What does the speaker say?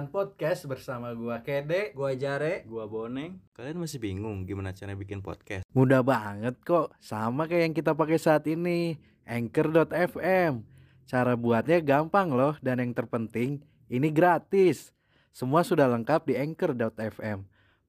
podcast bersama gua Kede, gua Jare, gua Boneng. Kalian masih bingung gimana cara bikin podcast? Mudah banget kok, sama kayak yang kita pakai saat ini, anchor.fm. Cara buatnya gampang loh dan yang terpenting ini gratis. Semua sudah lengkap di anchor.fm.